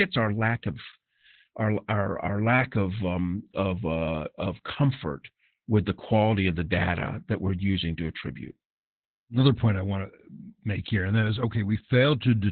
it's our lack of, our, our, our lack of, um, of, uh, of comfort with the quality of the data that we're using to attribute. Another point I want to make here, and that is okay, we failed to